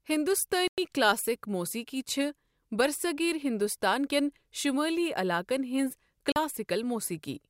ہِندوستٲنۍ کَلاسِکی موسیٮقی چھےٚ برصغیر ہندوستان کین شُمٲلی علاقن ہِنٛز کَلاسِکل موسیٖقی۔